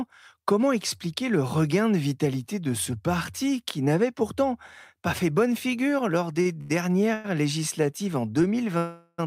comment expliquer le regain de vitalité de ce parti qui n'avait pourtant pas fait bonne figure lors des dernières législatives en 2021